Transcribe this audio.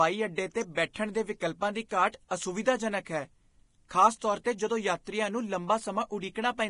ਹਵਾਈ ਅੱਡੇ 'ਤੇ ਬੈਠਣ ਦੇ ਵਿਕਲਪਾਂ ਦੀ ਘਾਟ ਅਸੁਵਿਧਾਜਨਕ ਹੈ, ਖਾਸ ਤੌਰ 'ਤੇ ਜਦੋਂ ਯਾਤਰੀਆਂ ਨੂੰ ਲੰਬਾ ਸਮਾਂ ਉਡੀਕਣਾ